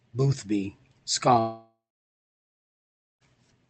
Boothby, scoffs